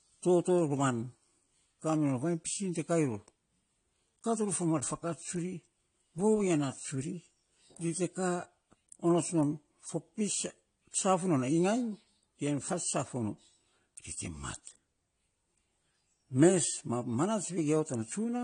toto roman kaminon vainy pisin te kairor kat ror fo mar fakats tsuri vovou iny afo nan tsuri ri te ka onots non fopis safunuu a igainy ge fats safunuu, ri te mat, mes ma manats vegiau tana tsunaun